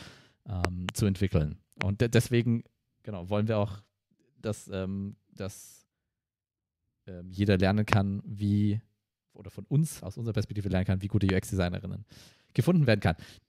ähm, zu entwickeln. Und de deswegen genau wollen wir auch, dass, ähm, dass ähm, jeder lernen kann, wie oder von uns aus unserer Perspektive lernen kann, wie gute UX-Designerinnen gefunden werden kann.